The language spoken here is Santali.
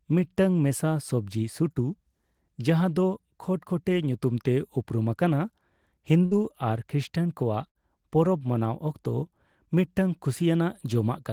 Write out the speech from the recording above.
ᱢᱤᱫᱴᱟᱝ ᱢᱮᱥᱟ ᱥᱚᱵᱡᱽᱤ ᱥᱩᱴᱩ, ᱡᱟᱦᱟᱸ ᱫᱚ ᱠᱷᱚᱴᱠᱷᱚᱴᱮᱹ ᱧᱩᱛᱩᱢ ᱛᱮ ᱩᱯᱨᱩᱢ ᱟᱠᱟᱱᱟ, ᱦᱤᱱᱫᱩ ᱟᱨ ᱠᱷᱨᱤᱥᱴᱟᱱ ᱠᱚᱣᱟᱜ ᱯᱚᱨᱚᱵᱽ ᱢᱟᱱᱟᱣ ᱚᱠᱛᱚ ᱢᱤᱫᱴᱟᱝ ᱠᱷᱩᱥᱤᱭᱟᱱᱟᱜ ᱡᱚᱢᱟᱜ